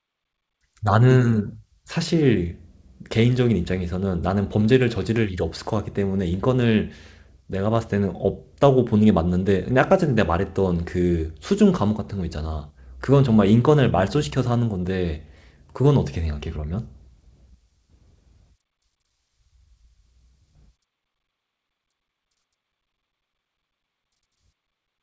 나는 사실 개인적인 입장에서는 나는 범죄를 저지를 일이 없을 것 같기 때문에 인권을 내가 봤을 때는 없다고 보는 게 맞는데 근데 아까 전에 내가 말했던 그 수중 감옥 같은 거 있잖아 그건 정말 인권을 말소시켜서 하는 건데 그건 어떻게 생각해 그러면?